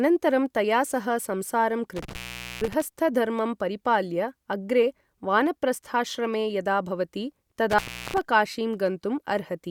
अनन्तरं तया सह संसारं गृहस्थधर्मं परिपाल्य अग्रे वानप्रस्थाश्रमे यदा भवति तदा काशीं गन्तुम् अर्हति